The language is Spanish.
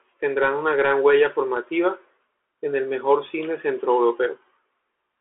tendrán una gran huella formativa en el mejor cine centroeuropeo.